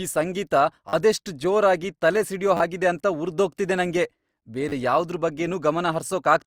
ಸಂಗೀತ ಅದೆಷ್ಟ್ ಜೋರಾಗಿ, ತಲೆ ಸಿಡ್ಯೋ ಹಾಗಿದೆ ಅಂತ ಉರ್ದೋಗ್ತಿದೆ ನಂಗೆ.. ಬೇರೆ ಯಾವ್ದ್ರ್ ಬಗ್ಗೆನೂ ಗಮನ ಹರ್ಸೋಕ್